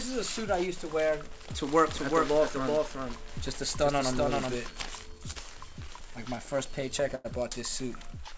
is a suit I used to wear to work at the law firm, just to stun on them a little bit. Like my first paycheck, I bought this suit.